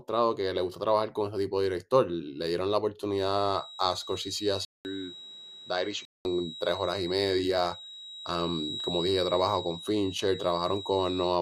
demostrado que le gusta trabajar con ese tipo de director. Le dieron la oportunidad a Scorsese a hacer The Irishman tres horas y media. como dije, trabajado con Fincher, trabajaron con Noah